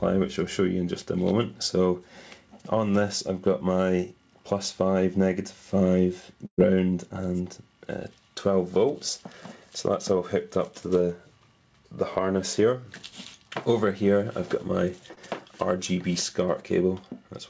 which I'll show you in just a moment. So on this I've got my plus 5, negative 5, ground and uh, 12 volts. So that's all hooked up to the the harness here. Over here I've got my RGB SCART cable. That's